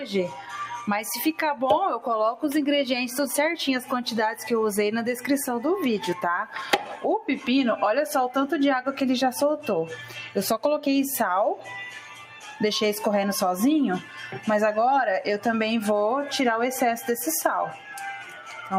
Mas se ficar bom, eu coloco os ingredientes tudo certinho, as quantidades que eu usei na descrição do vídeo, tá? O pepino, olha só o tanto de água que ele já soltou. Eu só coloquei sal, deixei escorrendo sozinho, mas agora eu também vou tirar o excesso desse sal. Então,